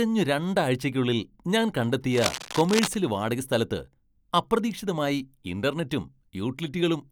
തിരഞ്ഞു രണ്ടാഴ്ചയ്ക്കുള്ളിൽ ഞാൻ കണ്ടെത്തിയ കൊമെഴ്സ്യല് വാടകസ്ഥലത്ത് അപ്രതീക്ഷിതമായി ഇന്റർനെറ്റും, യൂട്ടിലിറ്റികളും